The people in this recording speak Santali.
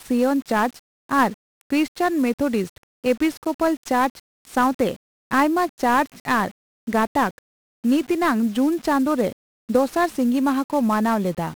ᱥᱤᱭᱳᱱ ᱪᱟᱨᱪ ᱟᱨ ᱠᱨᱤᱥᱪᱭᱚᱱ ᱢᱮᱛᱷᱳᱰᱤᱥᱴ ᱮᱯᱤᱥᱠᱳᱯᱚᱞ ᱪᱟᱨᱪ ᱥᱟᱣᱛᱮ ᱟᱭᱢᱟ ᱪᱟᱨᱪ ᱟᱨ ᱜᱟᱛᱟᱠ, ᱱᱤᱛᱱᱟᱝ ᱡᱩᱱ ᱪᱟᱸᱫᱳ ᱨᱮ ᱫᱚᱥᱟᱨ ᱥᱤᱸᱜᱤ ᱢᱟᱦᱟ ᱠᱚ ᱢᱟᱱᱟᱣ ᱞᱮᱫᱟ ᱾